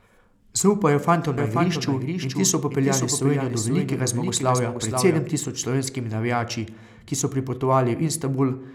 Zaupal je fantom na igrišču in ti so popeljali Slovenijo do velikega zmagoslavja pred sedem tisoč slovenskimi navijači, ki so pripotovali v Istanbul,